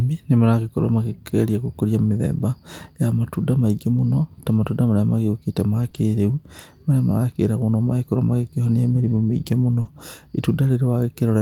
nĩ maragĩkoragwo magĩkĩgeria gũkũria mĩthemba ya matunda maingĩ mũno ta matunda marĩa magĩũkĩte ma kĩrĩu marĩa makĩragwo nĩ makoragwo magĩkĩhonia mĩrimũ mĩingĩ mũno, itunda riri wa rĩrorera